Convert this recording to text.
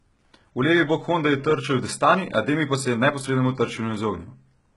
V levi bok honde je trčil Destani, Ademi pa se je neposrednemu trčenju izognil.